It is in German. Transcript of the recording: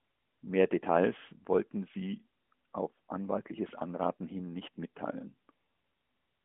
Mehr Details wollten sie auf anwaltliches Anraten hin nicht mitteilen.